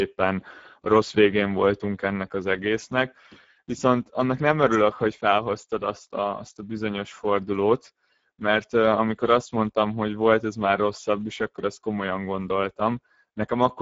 éppen a rossz végén voltunk ennek az egésznek. Viszont annak nem örülök, hogy felhoztad azt a, azt a bizonyos fordulót, mert amikor azt mondtam, hogy volt ez már rosszabb is, akkor ezt komolyan gondoltam. Nekem akkor